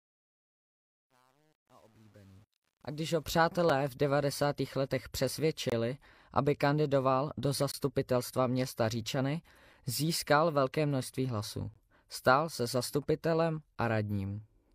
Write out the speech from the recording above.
byl mezi lidmi známý a oblíbený. A když ho přátelé v 90. letech přesvědčili, aby kandidoval do zastupitelstva města Říčany, získal velké množství hlasů. Stál se zastupitelem a radním.